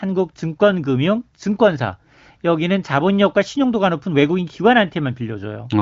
한국증권금융, 증권사 여기는 자본력과 신용도가 높은 외국인 기관한테만 빌려줘요.